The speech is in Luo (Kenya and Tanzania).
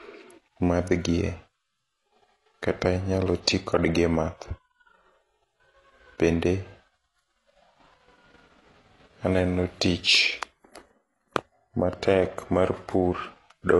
madh gie, kata inyalo tii kodgi e math. Bende aneno tich matek mar pur,